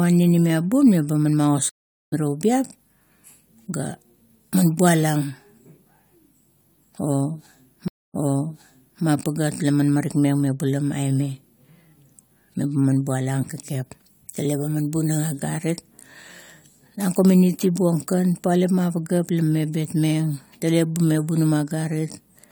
ninimiap bun meba man magosor mero ubiap ga bualang. Omapaget laman marik meng me bulam aime, me ba man bualang kekep. Tale man bunang agarit. Na komiuniti buong kan, popot ma pageap la mime beteng, tale me bunama agarit